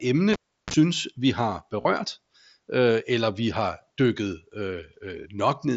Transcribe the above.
emne, synes, vi har berørt, eller vi har dykket nok ned